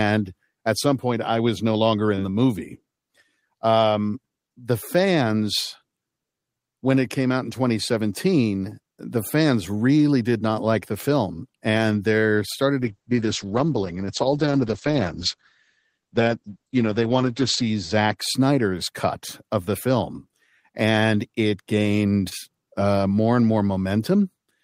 And at some point, I was no longer in the movie. Um, the fans, when it came out in 2017, the fans really did not like the film. And there started to be this rumbling, and it's all down to the fans that you know they wanted to see Zack Snyder's cut of the film, and it gained uh, more and more momentum.